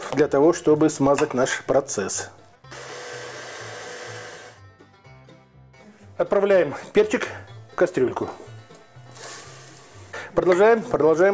для того, чтобы смазать наш процесс. Отправляем перчик в кастрюльку. Продолжаем, продолжаем